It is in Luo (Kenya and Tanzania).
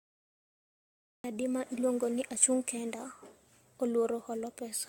chadi ma iluongo ni ''achung' kenda'' oluor holo pesa.